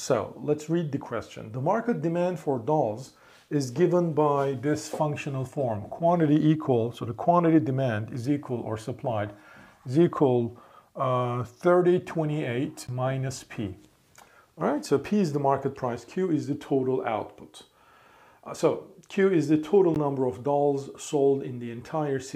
So let's read the question. The market demand for dolls is given by this functional form. Quantity equal, so the quantity demand is equal or supplied is equal uh, 3028 minus P. All right, so P is the market price, Q is the total output. Uh, so Q is the total number of dolls sold in the entire